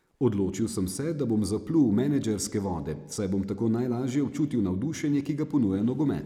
Odločil sem se, da bom zaplul v menedžerske vode, saj bom tako najlažje občutil navdušenje, ki ga ponuja nogomet.